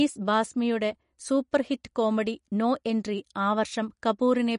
അനീസ് ബാസ്മിയുടെ superhit comedy 'no entry' ആ വർഷം കപൂറിനെ